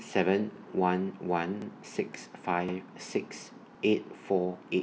seven one one six five six eight four eight